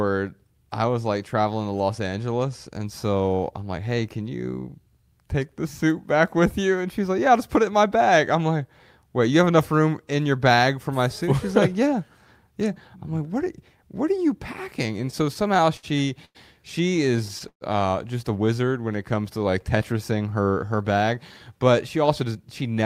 I was like traveling to Los Angeles, and so I'm like, "Hey, can you take the suit back with you?" And she's like, "Yeah, I'll just put it in my bag." I'm like, "Wait, you have enough room in your bag for my suit?" She's like, "Yeah, yeah." I'm like, "What are what are you packing?" And so somehow she she is uh, just a wizard when it comes to like Tetrising her her bag, but she also does she never